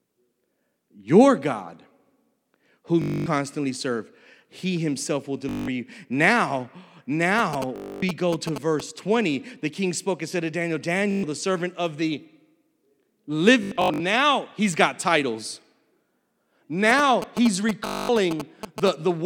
Your God, whom constantly serve, he himself will deliver you. Now, now we go to verse 20. The king spoke and said to Daniel, Daniel, the servant of the living. Oh, now he's got titles. Now he's recalling the, the